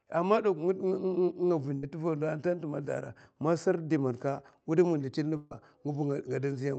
aman nga wèndè tuva ndo. ma sartɗ man wudam n'da til nɗ ba nga ba. ngada ndziya a